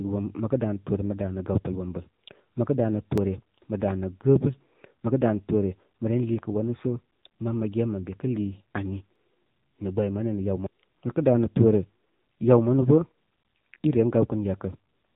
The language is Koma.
nə̀ wombə məkə danə toore mə dà nə gawtəl wombəl, mə kə dā nə̍ da’ nə’ toore mə lììkə̀ wanú sə man mə ge mən be kə lìì ani, nə gbaymawi nə’ yaw-manu. Mə kə danə da’ nə̀ toore, yaw manu bə’ í ren gawkə nə̀ yakəl.